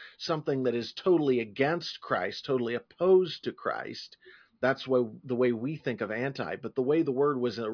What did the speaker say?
something that is totally against Christ, totally opposed to Christ. That's why the way we think of anti, but the way the word was